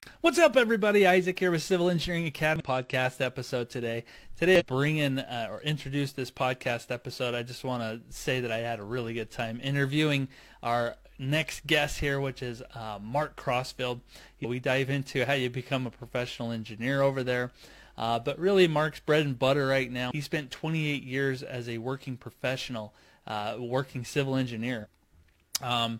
What's up, everybody? Isaac here with Civil Engineering Academy podcast episode today. Today, bring in uh, or introduce this podcast episode, I just want to say that I had a really good time interviewing our next guest here, which is uh, Mark Crossfield. He's we dive into how you become a professional engineer over there. Uh, but really, Mark's bread and butter right now He spent 28 years as a working professional, uh, working civil engineer um,